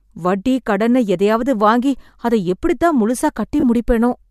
வட்டி கடன்னு எதையாவது வாங்கி அத எப்படி தான் முழுசா கட்டி முடிப்பேனோ